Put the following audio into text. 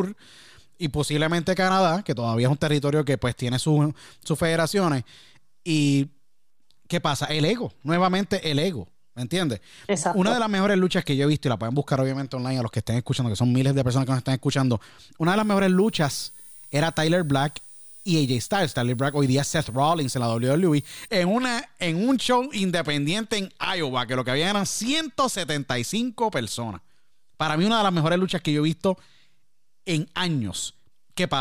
y posiblemente Canadá, que todavía es un territorio que pues tiene sus federaciones. ¿Y qué pasa? El ego, nuevamente el ego. ¿Me entiendes? Exacto. Una de las mejores luchas que yo he visto, y la pueden buscar obviamente online a los que estén escuchando, que son miles de personas que nos están escuchando, una de las mejores luchas era Tyler Black y AJ Styles. Tyler Black hoy día Seth Rollins en la WWE en, una, en un show independiente en Iowa, que lo que había eran 175 personas. Para mí una de las mejores luchas que yo he visto en años. ¿Qué